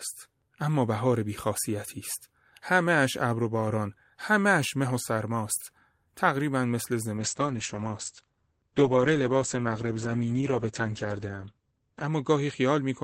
است. اما بهار بیخاصیتی است اش ابر و باران همهاش مه و سرماست تقریبا مثل زمستان شماست دوباره لباس مغرب زمینی را به تن کردم اما گاهی خیال می